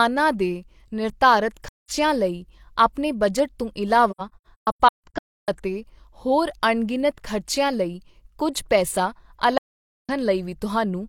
ਦੇ ਨਿਰਧਾਰਤ ਖ਼ਰਚਿਆਂ ਲਈ ਆਪਣੇ ਬਜਟ ਤੋਂ ਇਲਾਵਾ, ਅਪਾਤਕਾਲ ਅਤੇ ਹੋਰ ਅਣਗਿਣਤ ਖ਼ਰਚਿਆਂ ਲਈ ਕੁੱਝ ਪੈਸਾ ਅਲੱਗ ਰੱਖਣ ਲਈ ਵੀ ਤੁਹਾਨੂੰ